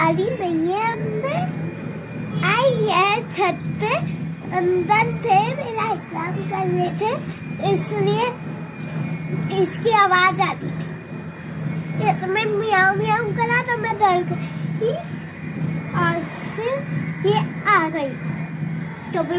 पानी नहीं है अंदर आई है छत पे अंदर थे मेरा एग्जाम कर रहे थे इसलिए इसकी आवाज़ आती थी इसमें मियाँ मियाँ करा तो मैं डर गई और फिर ये आ गई तो फिर